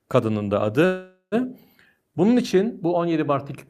kadının da adı. Bunun için bu 17 Mart'taki